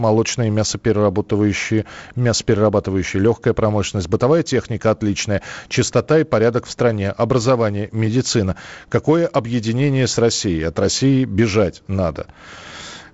молочные, мясоперерабатывающие, мясоперерабатывающие, легкая промышленность, бытовая техника отличная, чистота и порядок в стране, образование, медицина. Какое объединение с Россией? От России бежать надо.